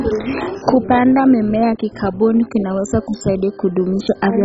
Kupanda mimea ya kikaboni kunaweza kusaidia kudumisha afya